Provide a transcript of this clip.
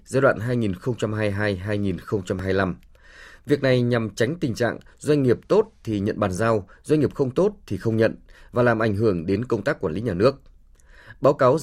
giai đoạn 2022-2025. Việc này nhằm tránh tình trạng doanh nghiệp tốt thì nhận bàn giao, doanh nghiệp không tốt thì không nhận và làm ảnh hưởng đến công tác quản lý nhà nước. Báo cáo